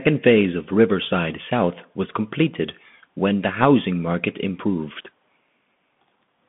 second phase of Riverside South was completed when the housing market improved.